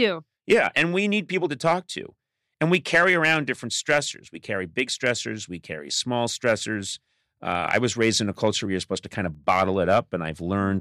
do. Yeah, and we need people to talk to. And we carry around different stressors. We carry big stressors, we carry small stressors. Uh, I was raised in a culture where you're supposed to kind of bottle it up, and I've learned